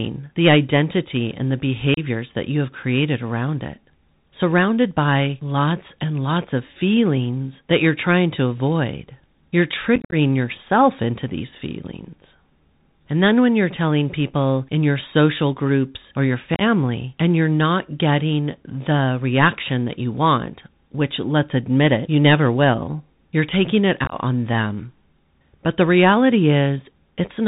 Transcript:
the identity and the behaviors that you have created around it. Surrounded by lots and lots of feelings that you're trying to avoid, you're triggering yourself into these feelings. And then when you're telling people in your social groups or your family and you're not getting the reaction that you want, which let's admit it, you never will, you're taking it out on them. But the reality is, it's